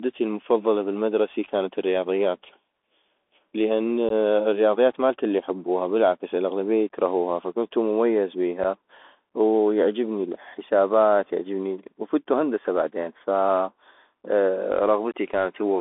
المفضلة بالمدرسي كانت الرياضات - لان الرياضيات ما الكل يحبوها بالعكس الاغلبية يكرهوها ، فكنتو مميز بيها - ويعجبني الحسابات يعجبني-فتو هندسة بعدين - فرغبتي هو كانت